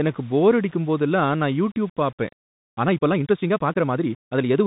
எனக்கு போரடிக்கும் போதெல்லாம் நான் யூடியூப் பாப்பேன். ஆனா இப்பல்லாம் இன்ட்ரஸ்டிங்கா பாக்கற மாதிரி அதுல எதுவுமே